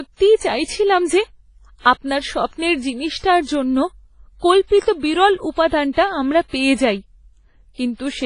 সত্যিই চাইছিলাম যে, আপনার স্বপ্নের জিনিসটার জন্য কল্পিত বিরল উপাদানটা আমরা পেয়ে যাই, কিন্তু